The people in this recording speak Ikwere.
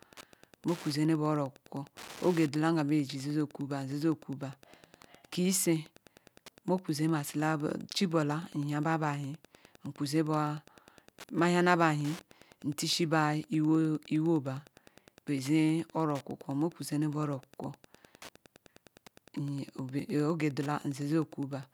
mokwuze mba oro kwukwo oge dela nga meze kwuba nze zo kwubu ke ise chubola nhia bana chie bea ze oro kwukwu mokwuzene ba oro okwu kwo oge dele nze zo kwu ba